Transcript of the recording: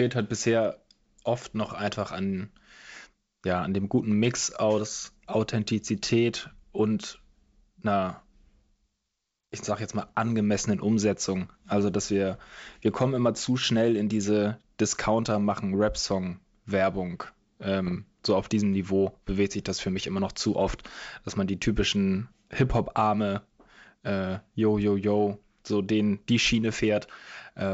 fehlt halt bisher oft noch einfach an ja, an dem guten Mix aus Authentizität und einer, ich sag jetzt mal, angemessenen Umsetzung. Also, dass wir, wir kommen immer zu schnell in diese Discounter machen Rap-Song-Werbung. Ähm, so auf diesem Niveau bewegt sich das für mich immer noch zu oft, dass man die typischen Hip-Hop-Arme, äh, yo, yo, yo, so den, die Schiene fährt.